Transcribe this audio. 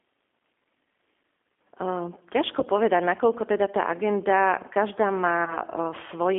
Ehm, ťažko povedať, nakoľko teda tá agenda, každá má eh, svoje